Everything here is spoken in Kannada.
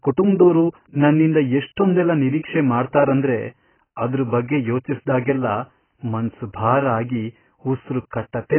ಕುಟುಂಬ್ದೋರು ನನ್ನಿಂದ ಎಷ್ಟೊಂದೆಲ್ಲ ನಿರೀಕ್ಷೆ ಮಾಡ್ತಾರಂದ್ರೆ ಅದ್ರ್ ಬಗ್ಗೆ ಯೋಚಿಸ್ದಾಗೆಲ್ಲ ಮನ್ಸ್ ಭಾರ ಆಗಿ ಉಸ್ರು ಕಟ್ಟತ್ತೆ